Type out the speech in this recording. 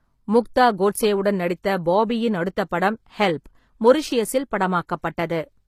முக்தா கோட்சேவுடன் நடித்த பாபியின் அடுத்த படம் 'ஹெல்ப்', மொரீஷியஸில் படமாக்கப்பட்டது.